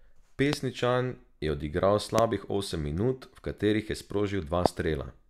Pesničan je odigral slabih osem minut, v katerih je sprožil dva strela.